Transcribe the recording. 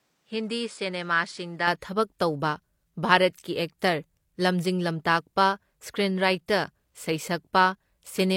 ꯍꯤꯟꯗꯤ ꯁꯤꯅꯦꯃꯥꯁꯤꯡꯗ ꯊꯕꯛ ꯇꯧꯕ ꯚꯥꯔꯠꯀꯤ ꯑꯦꯛꯇꯔ, ꯂꯝꯖꯤꯡ ꯂꯝꯇꯥꯛꯄ, ꯁ꯭ꯀꯔꯤꯟꯔꯥꯏꯇꯔ, ꯁꯩꯁꯛꯄ, ꯁꯤꯅꯦꯃꯥ